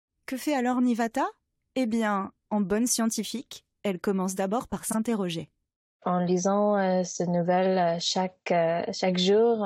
Que fait alors Nivata Eh bien, en bonne scientifique, elle commence d'abord par s'interroger. En lisant euh, ces nouvelles euh, chaque, euh, chaque jour,